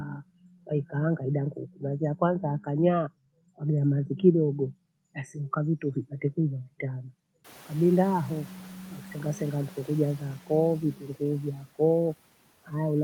waikaanga ida nguku. Mathi ya kwanza yakanyaa wagea mathi kidogo basi ukavitu vipate kwiva wetehana. Ukabinda hoo wasenga senga vifukuja zakoo, vitunguu vyakoo haya